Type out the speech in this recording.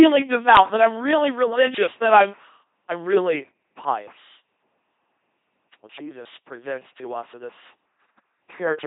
really devout, that I'm really religious, that I'm, I'm really pious. Well, Jesus presents to us this characteristics